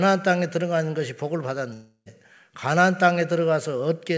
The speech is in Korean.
가나안 땅에 들어가는 것이 복을 받았는데 가나안 땅에 들어가서 얻게